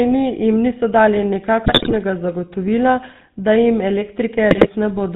jim niso dali nikakršnega zagotovila, da jim elektrike res ne bodo